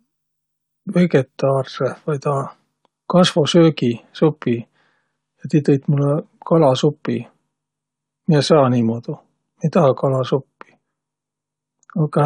vegetaarsõ vai taa kasvosöögisupi, a tiiq tõit mullõ kalasupi. Miö saa niimuudu? Ma ei tahaq kalasuppi. Olkõq